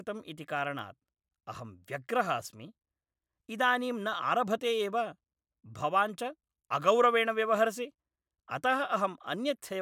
इति कारणात् अहं व्यग्रः अस्मि, इदानीं न आरभते एव, भवान् च अगौरवेण व्यवहरसि, अतः अहम् अन्यत्